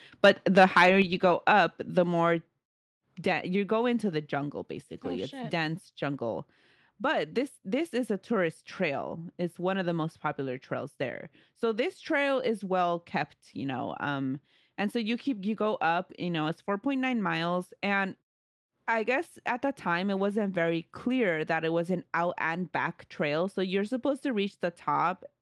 But the higher you go up, the more de- you go into the jungle, basically. Oh, it's dense jungle. But this this is a tourist trail. It's one of the most popular trails there. So this trail is well kept, you know. Um, and so you keep you go up, you know, it's 4.9 miles and I guess at that time it wasn't very clear that it was an out and back trail. So you're supposed to reach the top